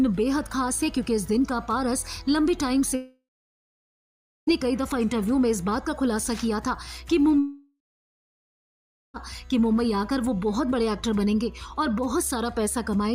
बेहद खास है क्योंकि इस दिन का पारस लंबे टाइम से ने कई दफा इंटरव्यू में इस बात का खुलासा किया था कि मुंबई था कि मुंबई आकर वो बहुत बड़े एक्टर बनेंगे और बहुत सारा पैसा कमाएंगे